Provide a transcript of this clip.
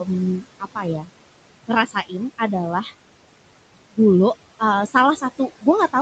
apa ya ngerasain adalah dulu uh, salah satu gue nggak